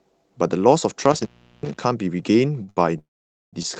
but the loss of trust can't be regained by discounts